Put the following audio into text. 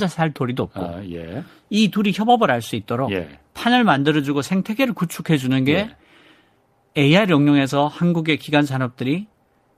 살 도리도 없고 아, 예. 이 둘이 협업을 할 수 있도록 예. 판을 만들어주고 생태계를 구축해 주는 게 예. AI를 응용해서 한국의 기간 산업들이